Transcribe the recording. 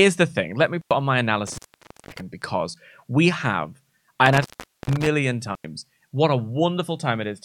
the thing. Let me put on my analysis because we have, and million times. What a wonderful time it is to